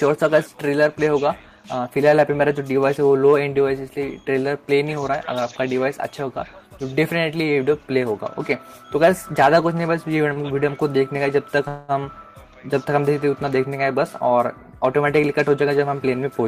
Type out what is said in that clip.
चोर सा gas trailer play होगा फिलहाल यहाँ पे मेरा जो डिवाइस है वो लो एंड डिवाइस इसलिए ट्रेलर प्ले नहीं हो रहा है अगर आपका डिवाइस अच्छा होगा तो डेफिनेटली ये वीडियो प्ले होगा ओके तो गैस ज़्यादा कुछ नहीं बस ये वीडियो हमको देखने का जब तक हम जब तक हम देखते उतना देखने का है बस और ऑटोमेटिकली कट हो जाएगा जब हम प्लेन में पहुँच